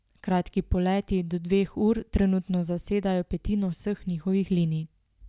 Kratki poleti, do dveh ur, trenutno zasedajo petino vseh njihovih linij.